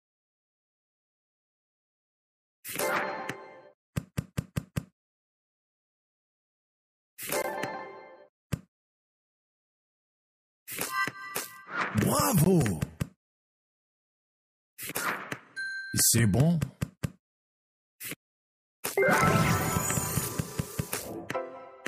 Bravo C'est bon